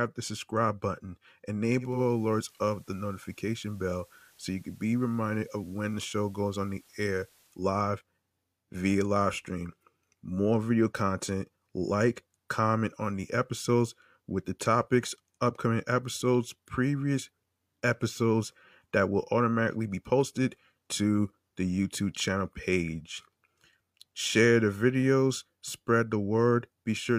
the subscribe button. Enable alerts of the notification bell so you can be reminded of when the show goes on the air live via live stream. More video content, like, comment on the episodes with the topics, upcoming episodes, previous episodes that will automatically be posted to the YouTube channel page share the videos, spread the word. Be sure